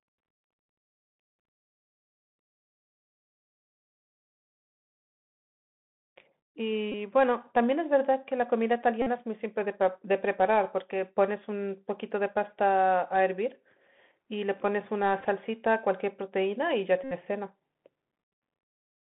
Y bueno, también es verdad que la comida italiana es muy simple de, pa- de preparar porque pones un poquito de pasta a hervir. y le pones una salsita, cualquier proteína y ya tienes cena.